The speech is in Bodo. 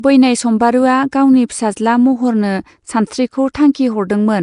बैनाय सम्बारूआ गावनि फिसाज्ला महरनो सानस्त्रिखौ थांखि हरदोंमोन.